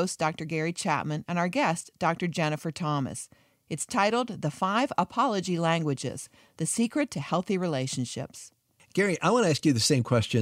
host, Dr. Gary Chapman, and our guest, Dr. Jennifer Thomas. It's titled The Five Apology Languages The Secret to Healthy Relationships. Gary, I want to ask you the same question